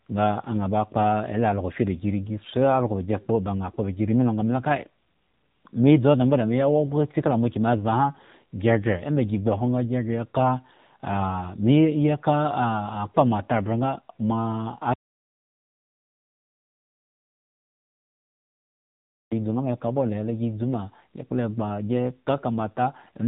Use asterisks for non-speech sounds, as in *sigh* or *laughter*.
nga aa bakpo ela algo fi da giri gi soo algo la ba gi ekpo ba aa kpo ba ri mii lo me lu ma kai me dzu odne mbo bari da nwe ya wa ogbga tsi kaka mo akimezba han si gre eme gbu hwo nga me gre ye ka *hesitation* me eyi ye gre ya ka gi e ka akpa maa gre dzu nga ka obolo he gi e zu ma gi kple egba gi ka ka mo taomba